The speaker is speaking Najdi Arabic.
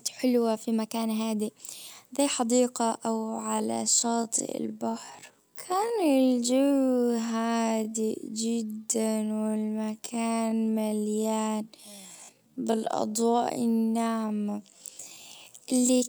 حلوة في مكان هادئ. زي حديقة او على شاطئ البحر. كان الجو هادئ جدا والمكان مليان. بالاضواء الناعمة. اللي